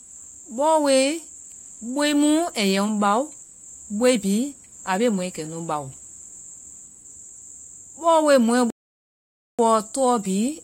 bɔɔwoi boi mu ayen bao. boi bihi a bee mɔɛ kɛnu bawo. bɔɔ woi mɔɛ bɔɔ tɔɔ bihi